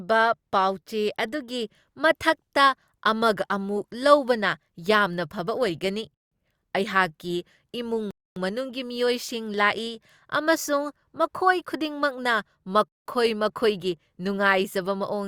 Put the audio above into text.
ꯄꯥꯎꯆꯦ ꯑꯗꯨꯒꯤ ꯃꯊꯛꯇ ꯑꯃꯒ ꯑꯃꯨꯛ ꯂꯧꯕꯅ ꯌꯥꯝꯅ ꯐꯕ ꯑꯣꯏꯒꯅꯤ! ꯑꯩꯍꯥꯛꯀꯤ ꯏꯃꯨꯡ ꯃꯅꯨꯡꯒꯤ ꯃꯤꯑꯣꯏꯁꯤꯡ ꯂꯥꯛꯏ, ꯑꯃꯁꯨꯡ ꯃꯈꯣꯏ ꯈꯨꯗꯤꯡꯃꯛꯅ ꯃꯈꯣꯏ ꯃꯈꯣꯏꯒꯤ ꯅꯨꯡꯉꯥꯏꯖꯕ ꯃꯑꯣꯡꯗ